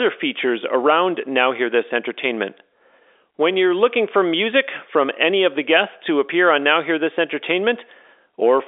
features around Now Hear This Entertainment. When you're looking for music from any of the guests who appear on Now Hear This Entertainment, or